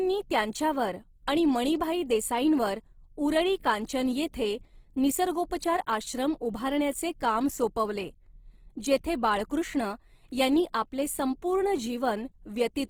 त्यांच्यावर आणि मणिभाई देसाईंवर उरळी कांचन येथे निसर्गोपचार आश्रम उभारण्याचे काम सोपवले, जेथे बाळकृष्ण यांनी आपले संपूर्ण जीवन व्यतीत